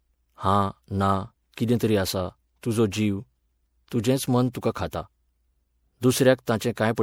हा, ना, कितें तरी आसा, तुजो जीव, तुजेंच मन तुका खाता. दुसऱ्याक ताचें काय